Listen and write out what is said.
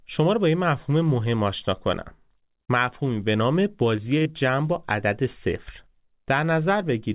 شما رو با یه مفهوم مهم آشنا کنم مفهومی به نام بازی جمع با عدد صفر در نظر بگیریم